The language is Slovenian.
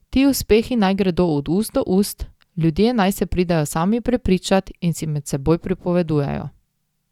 Ti uspehi naj gredo od ust do ust, ljudje naj se pridejo sami prepričat in si med seboj pripovedujejo.